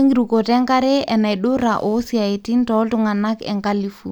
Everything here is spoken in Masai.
erukoto enkare enaidurta osiatin toltunganaa enkalifu.